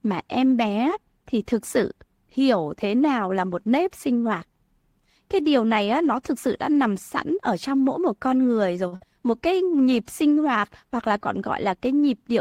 mà em bé thì thực sự hiểu thế nào là một nếp sinh hoạt. Cái điều này á, nó thực sự đã nằm sẵn ở trong mỗi một con người rồi. Một cái nhịp sinh hoạt hoặc là còn gọi là cái nhịp điệu